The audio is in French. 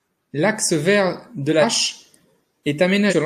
L'axe vert de la Thiérache est aménagé sur